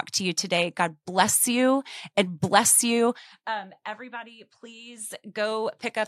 to you today. God bless you and bless you. Um, everybody, please go pick up